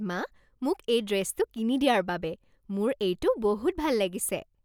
মা! মোক এই ড্ৰেছটো কিনি দিয়াৰ বাবে, মোৰ এইটো বহুত ভাল লাগিছে।